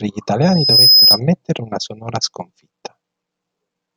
gli italiani dovettero ammettere una sonora sconfitta..